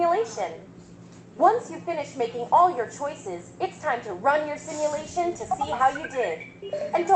simulation. Once you finish making all your choices, it's time to run your simulation to see how you did. And